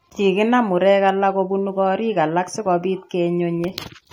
Kikinam murek alak kobun korik alak sikobit kiyon'ye